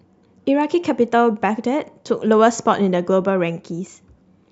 Iraqi capital Baghdad took lowest spot on the global rankings